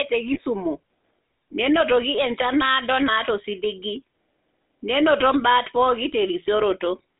te Kisumu , nenotoki enchan naado naata osiligi, nenoto imbat pooki terisioroto.